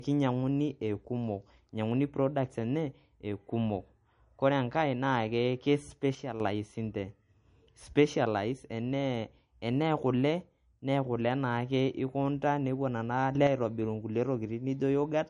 kinyang'uni e kumok inyang'uni products enye e kumok. Kore enkae naake ke specialized inje , specialized enee enee kule nee kule naake ikunta nepuo nena kule aitobir ng'ulie tookin nijo youghurt